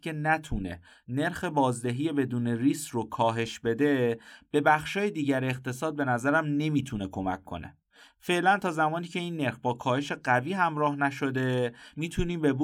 که نتونه نرخ بازدهی بدون ریس رو کاهش بده به بخشای دیگر اقتصاد به نظرم نمیتونه کمک کنه فعلا تا زمانی که این نرخ با کاهش قوی همراه نشده میتونیم به